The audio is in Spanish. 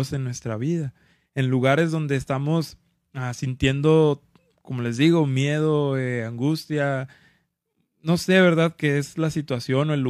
en nuestra vida. En lugares donde estamos ah, sintiendo, como les digo, miedo, eh, angustia, no sé, ¿verdad? Que es la situación o el